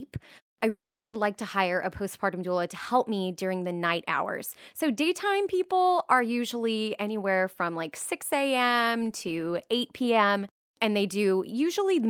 I like to hire a postpartum doula to help me during the night hours. So, daytime people are usually anywhere from like 6 a.m. to 8 p.m. And they do usually